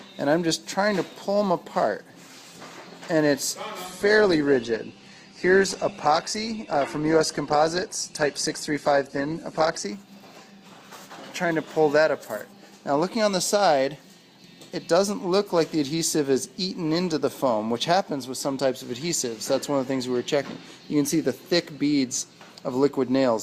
and I'm just trying to pull them apart. And it's fairly rigid. Here's epoxy uh, from US Composites, type 635 thin epoxy. I'm trying to pull that apart. Now looking on the side, it doesn't look like the adhesive is eaten into the foam, which happens with some types of adhesives. That's one of the things we were checking. You can see the thick beads of liquid nails,